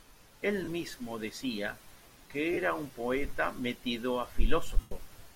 Él mismo decía que era un poeta metido a filósofo,